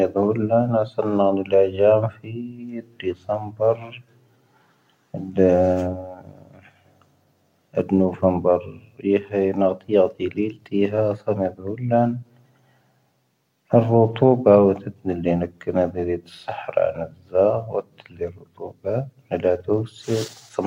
ⵡⴰⵜⵓⴽⴽⴻⵉⵏ ⵀⴰⵍⴰ ⵜⵓⵜⵓ